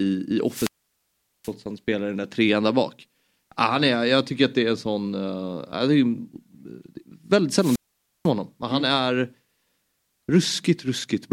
i, i trots att han spelar den där trean där bak. Uh, han är, jag tycker att det är en sån, uh, det är väldigt honom. Men han mm. är ruskigt, ruskigt